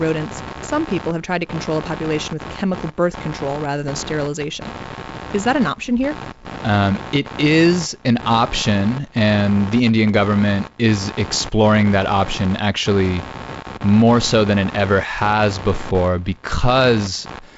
rodents, some people have tried to control a population with chemical birth control rather than sterilization. Is that an option here? Um, it is an option, and the Indian government is exploring that option actually more so than it ever has before because